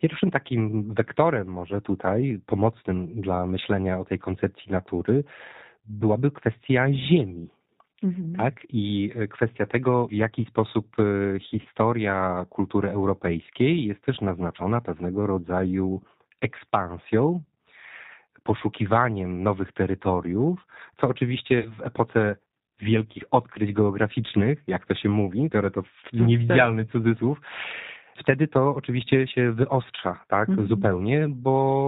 Pierwszym takim wektorem, może tutaj pomocnym dla myślenia o tej koncepcji natury, byłaby kwestia ziemi. Mhm. Tak? I e, kwestia tego, w jaki sposób e, historia kultury europejskiej jest też naznaczona pewnego rodzaju ekspansją, poszukiwaniem nowych terytoriów, co oczywiście epoce wielkich odkryć geograficznych, jak to się mówi, biorę to w no tak. niewidzialny cudzysłów, Wtedy to oczywiście się wyostrza, tak, mhm. zupełnie, bo